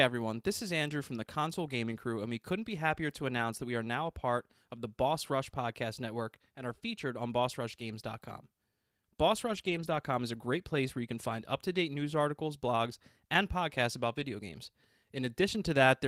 everyone, this is Andrew from the Console Gaming Crew, and we couldn't be happier to announce that we are now a part of the Boss Rush Podcast Network and are featured on BossRushGames.com. BossRushGames.com is a great place where you can find up to date news articles, blogs, and podcasts about video games. In addition to that,